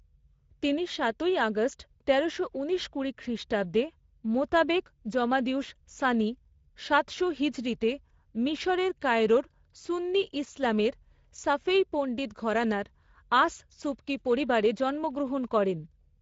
তিনি সাতই আগস্ট তেরোশো ঊনিশ কুড়ি খ্রিস্টাব্দে, মোতাবেক জমাদিউস সানি সাতশো হিজরিতে, মিশরের কায়রোয় সুন্নি ইসলামের শাফেঈ পণ্ডিত ঘরানার আস সুবকি পরিবারে জন্মগ্রহণ করেন।